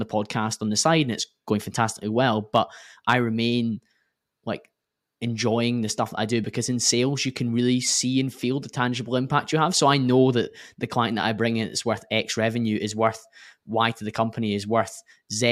the podcast on the side and it's going fantastically well but i remain like enjoying the stuff that I do because in sales you can really see and feel the tangible impact you have. So I know that the client that I bring in is worth X revenue, is worth Y to the company, is worth Z